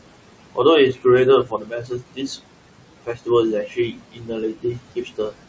although it is curated for the masses this festival is actually innately hipster